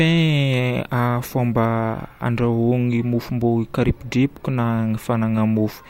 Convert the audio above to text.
Grille-pain fomba andrahoagna mofo mba hikarepodrepoka na hanafagnana mofo.